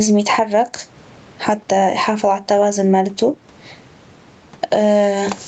يتحرك حتى يحافظ عل توازن مالتو